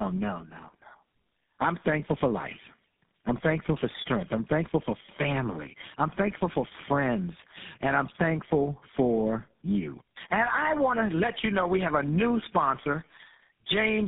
no, no, no. I'm thankful for life. I'm thankful for strength. I'm thankful for family. I'm thankful for friends. And I'm thankful for you. And I want to let you know we have a new sponsor. James